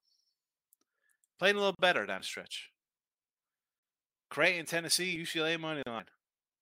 Playing a little better down the stretch. Creighton, Tennessee, UCLA money line.